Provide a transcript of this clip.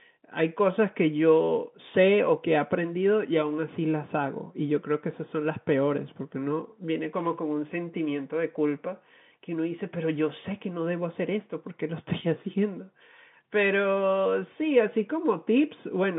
hay cosas que yo sé o que he aprendido y aún así las hago. Y yo creo que esas son las peores, porque uno viene como con un sentimiento de culpa que uno dice, pero yo sé que no debo hacer esto, ¿por qué lo estoy haciendo? Pero sí, así como tips, bueno,